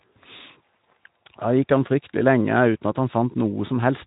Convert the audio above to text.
Da gikk han fryktelig lenge uten at han fant noe som helst.